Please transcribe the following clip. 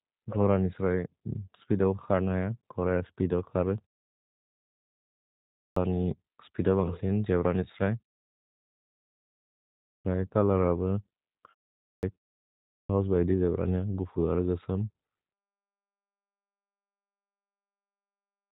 घोर निस्रै स्पीदो खर् न अ घोर अ स्पीदो खर्। नि स्पीदो बन्सिन् घेब्र निस्रै भै कल र बे बेलेक् पेन्थोउसे भै दि घेब्र अ कुफुर् अर् गस्सम्।